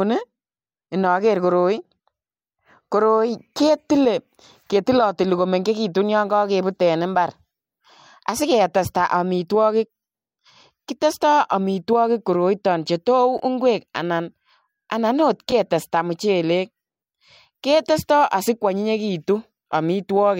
inoker koroi, koroi ketile ketilotili komeng'ekitun yoon kokebut en imbar asiketestaamitwokik, kitesto amitwokik koroiton chetou ing'wek anan oot ketesta muchelek, ketesto asikwonyinyekitun amitwokik